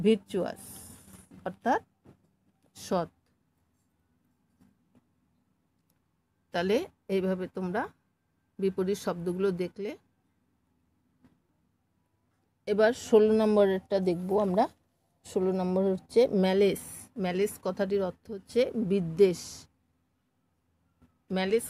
ভিরচুয়াস অর্থাৎ সৎ তাহলে এইভাবে তোমরা বিপরীত শব্দগুলো দেখলে এবার ষোলো নম্বরেরটা দেখব আমরা ষোলো নম্বর হচ্ছে ম্যালেস ম্যালেস কথাটির অর্থ হচ্ছে বিদ্বেষ ম্যালেস